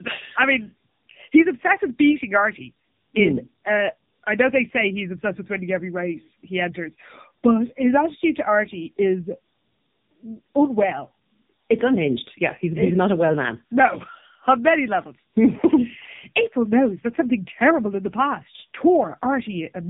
I mean, He's obsessed with beating Artie in uh, I know they say he's obsessed with winning every race he enters, but his attitude to Artie is unwell. It's unhinged. Yeah, he's, he's not a well man. No, on many levels. April knows that something terrible in the past tore Artie and